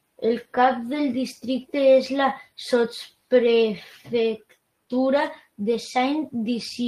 El cap del districte és la sotsprefectura de Saint-Dizier.